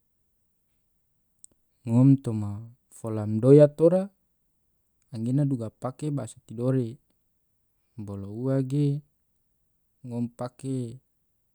ngom toma fola madoya tora angena duga pake bahasa tidore, bolo uage ngom pake